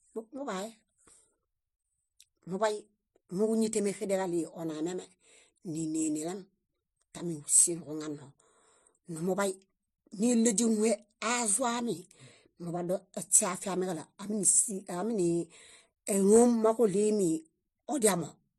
Muḃae, muḃay móġuñetemexedẽġaɭii onameme níne nilem támiġusii nuġuŋano. Numuḃay níileźumuhe aazuami, imuḃado eśeeafimiġaɭo áminisi áminilom moġuɭimi odiamo,